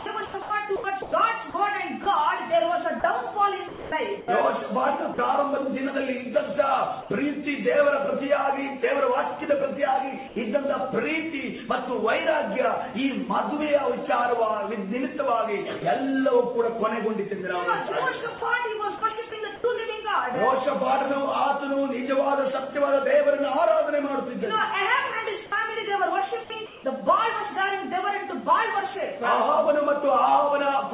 Jehoshaphat towards God's word and God, there was a downfall in his ವರ್ಷ ಪ್ರಾರಂಭದ ದಿನದಲ್ಲಿ ಇದ್ದಂತ ಪ್ರೀತಿ ದೇವರ ಪ್ರತಿಯಾಗಿ ದೇವರ ವಾಕ್ಯದ ಪ್ರತಿಯಾಗಿ ಇದ್ದಂತ ಪ್ರೀತಿ ಮತ್ತು ವೈರಾಗ್ಯ ಈ ಮದುವೆಯ ವಿಚಾರವಾಗಿ ನಿಮಿತ್ತವಾಗಿ ಎಲ್ಲವೂ ಕೂಡ ಕೊನೆಗೊಂಡಿತ್ತೆಂದು ನಾವು ಆತನು ನಿಜವಾದ ಸತ್ಯವಾದ ದೇವರನ್ನು ಆರಾಧನೆ ಮಾಡುತ್ತಿದ್ದ family ಮತ್ತು